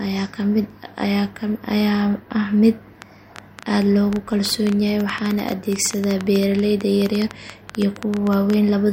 ayaa ah mid aad loogu kalsoon yahay waxaana adeegsada beeraleyda yaryar iyo kuwa waaweyn